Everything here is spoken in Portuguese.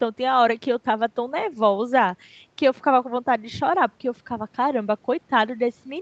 Então, tem a hora que eu tava tão nervosa que eu ficava com vontade de chorar, porque eu ficava, caramba, coitado desse